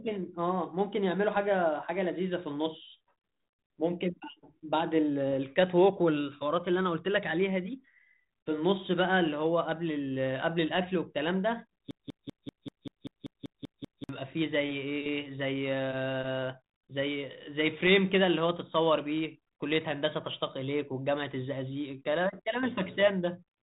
ممكن اه ممكن يعملوا حاجه حاجه لذيذه في النص ممكن بعد ال- الكات ووك والحوارات اللي انا قلت لك عليها دي في النص بقى اللي هو قبل ال- قبل الاكل والكلام ده يبقى فيه زي ايه زي آه، زي زي فريم كده اللي هو تتصور بيه كلية هندسة تشتاق اليك وجامعة الزقازيق الكلام الكلام الفاكسان ده